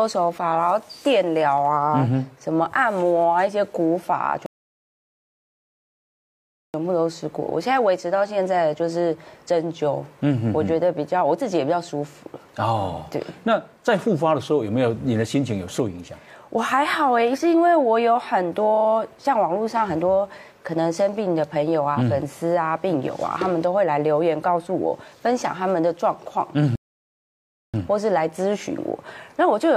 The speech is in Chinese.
手法，然后电疗啊，什么按摩啊，一些古法全部都试过。我现在维持到现在就是针灸，嗯嗯，我觉得比较我自己也比较舒服了。哦，对，那在复发的时候有没有你的心情有受影响？我还好哎，是因为我有很多像网络上很多可能生病的朋友啊、粉丝啊、病友啊，他们都会来留言告诉我，分享他们的状况，嗯，或是来咨询我。然后我就